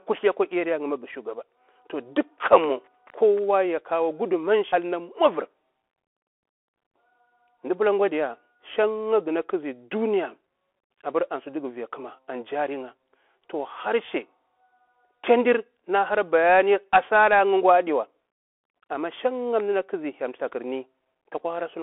kuthli akwa area gah shugaba, dukkammu kowa ya kawo gudu mawarsa, shan gana vi duniya an jarin'ya, toh harshe kandar na hara bayanir gah, amma shan mdana ƙazi hyel thakharni tsakwa hara suni